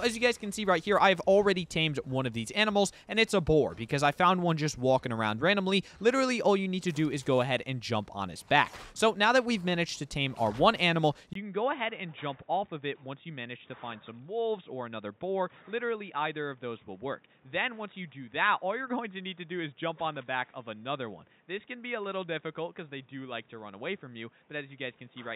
as you guys can see right here, I've already tamed one of these animals, and it's a boar, because I found one just walking around randomly. Literally, all you need to do is go ahead and jump on his back. So, now that we've managed to tame our one animal, you can go ahead and jump off of it once you manage to find some wolves, wolves or another boar. Literally either of those will work. Then once you do that, all you're going to need to do is jump on the back of another one. This can be a little difficult because they do like to run away from you. But as you guys can see right